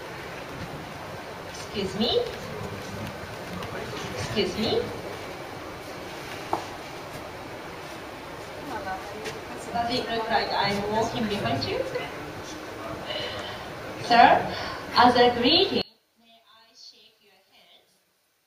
Excuse me? Excuse me? Does it look like I'm walking behind you? sir? As a greeting, may I shake your hand?